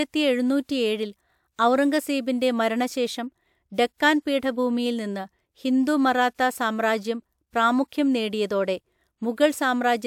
ആയിരത്തിഎഴുന്നൂറ്റിഏഴിൽ ഔറംഗസേബിൻ്റെ മരണശേഷം ഡെക്കാൻ പീഠഭൂമിയിൽ നിന്ന് ഹിന്ദു മറാത്ത സാമ്രാജ്യം പ്രാമുഖ്യം നേടിയതോടെ മുഗൾ സാമ്രാജ്യത്തിൻ്റെ